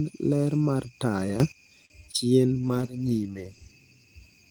ler mar taya chien mar nyime